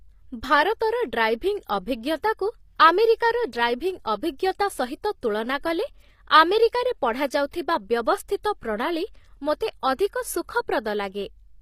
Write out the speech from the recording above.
ଭାରତର ଡ୍ରାଇଭିଂ ଅଭିଜ୍ଞତାକୁ ଆମେରିକାର ଡ୍ରାଇଭିଂ ଅଭିଜ୍ଞତା ସହିତ ତୁଳନା କଲେ, ଆମେରିକାରେ ପଢ଼ାଯାଉଥିବା ବ୍ୟବସ୍ଥିତ ପ୍ରଣାଳୀ ମୋତେ ଅଧିକ ସୁଖପ୍ରଦ ଲାଗେ।